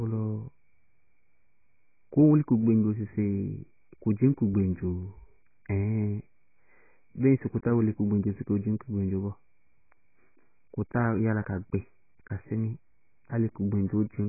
wʋlɩ kʋ gbeŋdzo sɩ sɩ kʋ dzɩñ kʋ gbeŋdzoo? Ɛɛɩnn. Bɩɩ kʋ tá wʋlɩ kʋ gbeŋdzo sɩ kʋ dzɩñ kʋ gbeŋdzoo bɔɔ, kʋ táa yála ka gbɩ, ka sɩŋɩ álɩ kʋ gbeŋdzoó dzɩñ